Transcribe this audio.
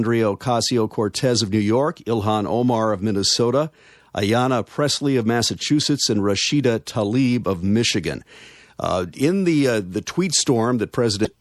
Ocasio Cortez of New York, Ilhan Omar of Minnesota, Ayanna Pressley of Massachusetts, and Rashida Tlaib of Michigan. Uh, in the uh, the tweet storm that President